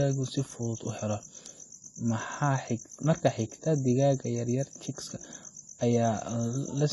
digaaggu si fudud u helo. Marka xiga, digaagga yaryar chicks ayaa la